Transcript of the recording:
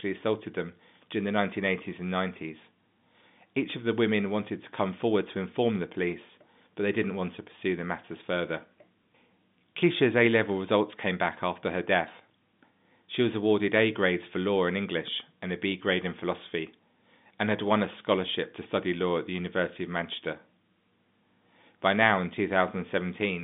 assaulted them during the 1980s and 90s. Each of the women wanted to come forward to inform the police, but they didn't want to pursue the matters further. Keisha's A level results came back after her death. She was awarded A grades for law and English and a B grade in philosophy, and had won a scholarship to study law at the University of Manchester. By now, in 2017,